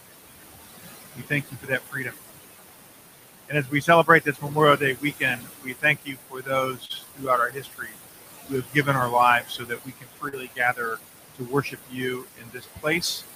We thank you for that freedom. And as we celebrate this Memorial Day weekend, we thank you for those throughout our history who have given our lives so that we can freely gather to worship you in this place